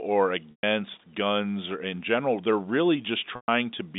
or against guns or in general. They're really just trying to